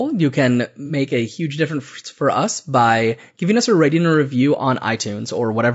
you can make a huge difference for us by giving us a rating or review on iTunes or whatever